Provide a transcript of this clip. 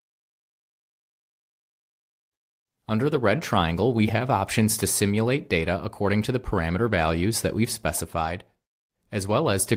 Under the red triangle, we have options to simulate data according to the parameter values that we've specified, as well as to